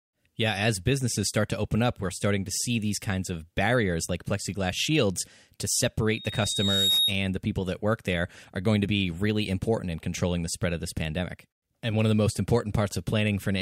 Yeah, as businesses start to open up, we're starting to see these kinds of barriers like plexiglass shields to separate the customers and the people that work there are going to be really important in controlling the spread of this pandemic. And one of the most important parts of planning for an